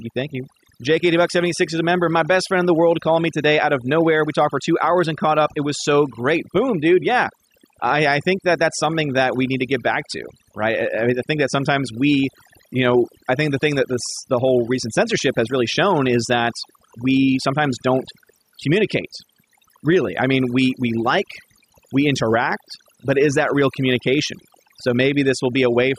you, thank you. bucks 76 is a member. My best friend in the world called me today out of nowhere. We talked for two hours and caught up. It was so great. Boom, dude. Yeah. I, I think that that's something that we need to get back to, right? I, I, mean, I think that sometimes we, you know, I think the thing that this the whole recent censorship has really shown is that we sometimes don't communicate. Really, I mean, we we like we interact, but is that real communication? So maybe this will be a way